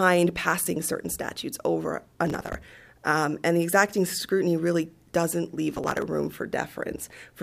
behind passing certain statutes over another um, and the exacting scrutiny really doesn't leave a lot of room for deference for